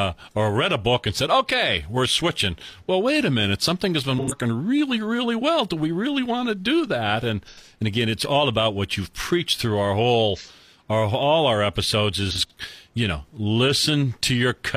or read a book and said, "Okay, we're switching." Well, wait a minute, something has been working really, really well. Do we really want to do that? And and again, it's all about what you've preached through our whole, our all our episodes is, you know, listen to your